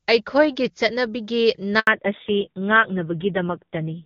ꯑꯩꯈꯣꯏꯒꯤ ꯆꯠꯅꯕꯤꯒꯤ ꯅꯥꯠ ꯑꯁꯤ ꯉꯥꯛꯅꯕꯒꯤꯗꯃꯛꯇꯅꯤ꯫